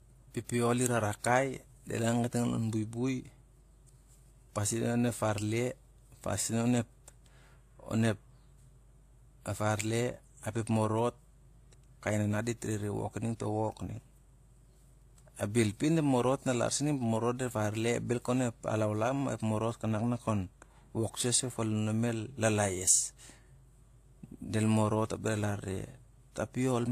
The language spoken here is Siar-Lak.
pipiol i rarakai, del an kating lon baibai ep pasen oxo arle, ep pasia onep. Onep arle apep mord, kai nanat dit re wok ining to wok. Ap bel pe na ep morot ma lar sa ep morot, ep arle laulau ma ep mard kai woki, sa sar kanak ef falinom el lalaes. Del mard ap del arle, tapiol